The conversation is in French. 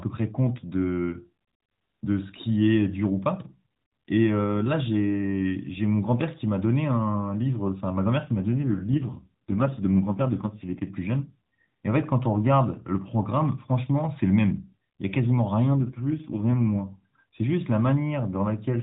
peu près compte de, de ce qui est dur ou pas. Et euh, là, j'ai j'ai mon grand-père qui m'a donné un livre, enfin ma grand-mère qui m'a donné le livre de maths de mon grand-père de quand il était plus jeune. Et en fait, quand on regarde le programme, franchement, c'est le même. Il n'y a quasiment rien de plus ou rien de moins. C'est juste la manière dans laquelle